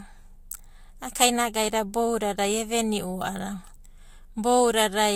A'a kainagaida boudadai eveni'u a'ada baoudadai